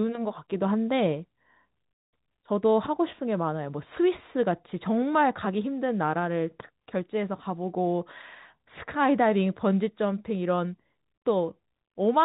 기우는 것 같기도 한데 저도 하고 싶은 게 많아요. 뭐 스위스 같이 정말 가기 힘든 나라를 탁 결제해서 가보고 스카이다이빙, 번지 점핑 이런 또